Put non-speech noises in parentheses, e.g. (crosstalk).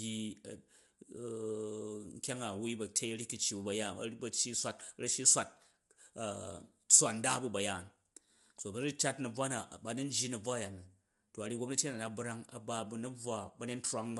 (hesitation) nkyang a wu ba tyei rukici ba ba̱yaan a ba tyyi rashi swat a (hesitation) tswa nda bu̱ ba̱yaan so ba ru cat na̱bvwa na ba nu njji na̱bvwa a̱ya ni to a̱ ryyi gomnati na brang a ba bu na̱bvwa ba̱nyet ntovang,